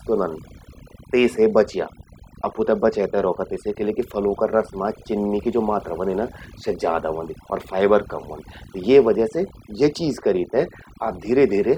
प्योंदन, तेसे बच्या, फू ते बचे ते रौखा ते से किले कि फलों का रस मां चिन्नि की ज्वो मात्रा ह्वोंदि ना, स्या ज्यादा ह्वंदि अर फाइबर कम ह्वंद। ये वजह से या चीज करी ते आप धीरे-धीरे